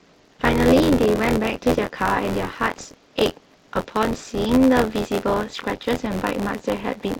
finally they went back to their car and their hearts ached upon seeing the visible scratches and bite marks that had been